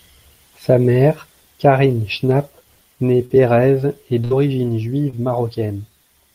Sa mère, Karine Schnapp, née Perez, est d'origine juive marocaine.